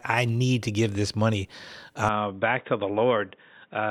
I need to give this money uh, back to the Lord, uh,